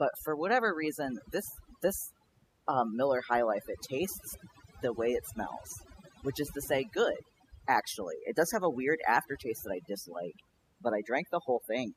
But for whatever reason, this this um, Miller High Life it tastes the way it smells, which is to say, good. Actually, it does have a weird aftertaste that I dislike, but I drank the whole thing,